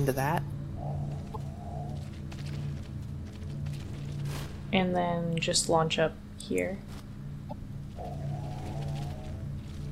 into that. And then just launch up here.